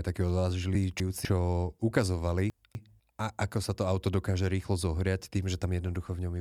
aj takí odvážlivci, čo ukazovali, a ako sa to auto dokáže rýchlo zohriať tým, že tam jednoducho v ňom